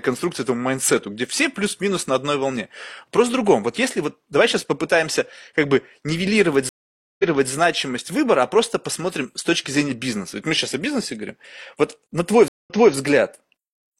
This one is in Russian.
конструкции, этому майнсету, где все плюс-минус на одной волне. Просто другом. Вот если вот, давай сейчас попытаемся как бы нивелировать значимость выбора, а просто посмотрим с точки зрения бизнеса. Ведь мы сейчас сейчас о бизнесе говорим. Вот на твой взгляд,